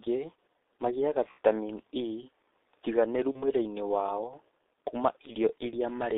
magĩaga vitamini E njiganĩru mwĩrĩinĩ wao kuma irio iria